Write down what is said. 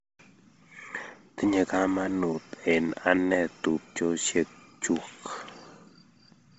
Tinye kamanut eng' ane tupchosyek chuk